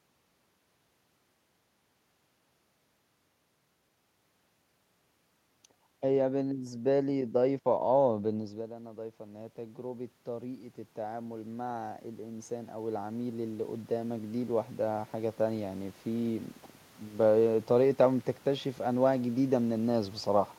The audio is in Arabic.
هي بالنسبه لي ضيفه اه بالنسبه لي انا ضيفه ان هي تجربه طريقه التعامل مع الانسان او العميل اللي قدامك دي لوحدها حاجه تانية يعني في ب- طريقه تعامل بتكتشف انواع جديده من الناس بصراحه